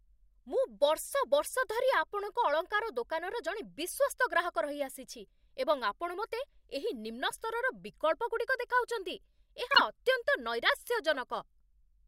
ମୁଁ ବର୍ଷ ବର୍ଷ ଧରି ଆପଣଙ୍କ ଅଳଙ୍କାର ଦୋକାନର ଜଣେ ବିଶ୍ୱସ୍ତ ଗ୍ରାହକ ରହିଆସିଛି, ଏବଂ ଆପଣ ମୋତେ ଏହି ନିମ୍ନ ସ୍ତରର ବିକଳ୍ପଗୁଡ଼ିକ ଦେଖାଉଛନ୍ତି? ଏହା ଅତ୍ୟନ୍ତ ନୈରାଶ୍ୟଜନକ।